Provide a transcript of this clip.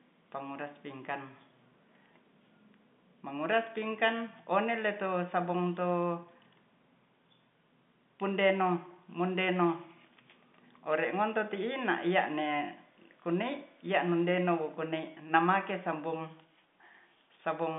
panguras pingkan one leto sabong to pundemo mundoeno ore ngonto ti'in na'ya'ne kunei ya'nundeno kunei namakse sabong